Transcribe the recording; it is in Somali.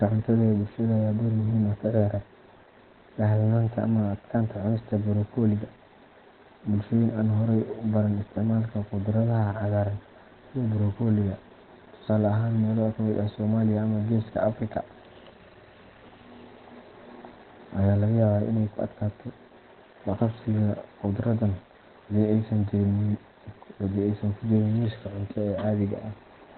cuntada ee bulshada ayaa door muhiim ah ka ciyaara sahlanaanta ama adkaanta cunista brokoliga. Bulshooyin aan horey ugu baran isticmaalka khudradaha cagaaran sida brokoliga, tusaale ahaan meelo ka mid ah Soomaaliya ama Geeska Afrika, ayaa laga yaabaa inay ku adkaato la-qabsiga khudraddan haddii aysan ku jirin miiska cunto ee caadiga ah.